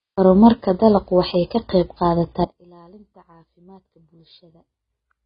Horumarka dalaggu wuxuu ka qaybqaataa